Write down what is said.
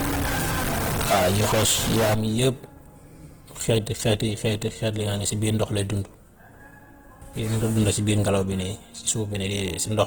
waa yoxos, yi am yi yëpp xeeti xeeti xeeti xeet yi nga ne si biir ndox lay dund, yooyu du ko dunda si biir ngelaw bi nii, si suuf bi nii déedéet si ndox